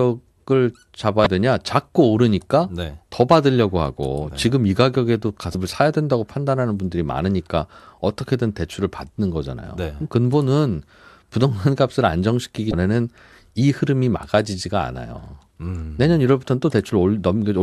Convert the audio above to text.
가격을 잡아야 되냐? 작고 오르니까 네. 더 받으려고 하고 네. 지금 이 가격에도 가서 집을 사야 된다고 판단하는 분들이 많으니까 어떻게든 대출을 받는 거잖아요. 네. 근본은 부동산 값을 안정시키기 전에는 이 흐름이 막아지지가 않아요. 음. 내년 1월부터는 또 대출 올, 넘겨